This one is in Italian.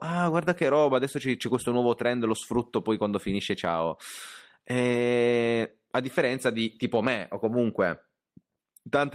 Ah, guarda che roba, adesso c'è, c'è questo nuovo trend, lo sfrutto poi quando finisce, ciao. E, a differenza di tipo me, o comunque tante